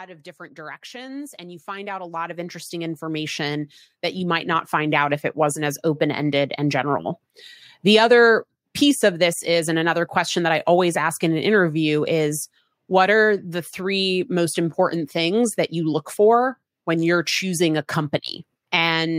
of different directions and you find out a lot of interesting information that you might not find out if it wasn't as open-ended and general. The other piece of this is and another question that I always ask in an interview is what are the three most important things that you look for when you're choosing a company? And